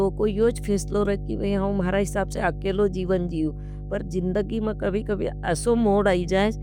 वोको योज फेसलो रज की भाई हाँ, मारा हिसाप से आकेलो जीवन जीवन, पर जिनदगी में कभी-कभी असो मौड आई जा।